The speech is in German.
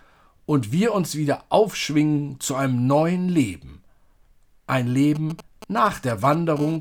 und wir uns wieder aufschwingen zu einem neuen Leben. Ein Leben nach der Wanderung